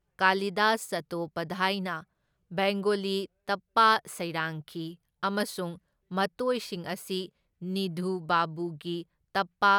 ꯀꯥꯂꯤꯗꯥꯁ ꯆꯇꯣꯄꯥꯙꯥꯏꯅ ꯕꯦꯡꯒꯣꯂꯤ ꯇꯞꯄꯥ ꯁꯩꯔꯥꯡꯈꯤ ꯑꯃꯁꯨꯡ ꯃꯇꯣꯏꯁꯤꯡ ꯑꯁꯤ ꯅꯤꯙꯨ ꯕꯥꯕꯨꯒꯤ ꯇꯞꯄꯥ